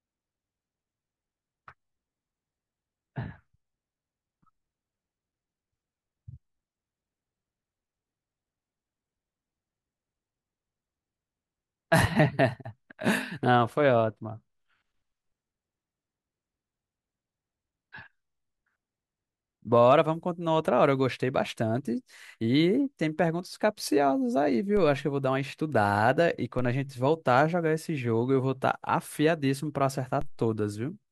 Não, foi ótimo. Bora, vamos continuar outra hora. Eu gostei bastante. E tem perguntas capciosas aí, viu? Acho que eu vou dar uma estudada e quando a gente voltar a jogar esse jogo, eu vou estar afiadíssimo para acertar todas, viu?